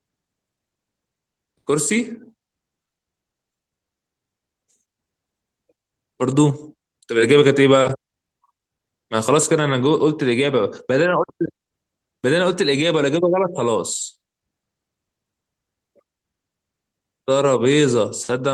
كرسي برضو طب الاجابه كانت ايه بقى ما خلاص كده انا جو- قلت الاجابه بدل انا قلت بدل انا قلت الاجابه الاجابه غلط خلاص ترابيزه تصدق